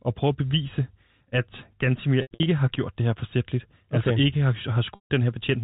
at prøve at bevise, at Gantimir ikke har gjort det her forsætteligt. Altså okay. Altså ikke har, har skudt den her betjent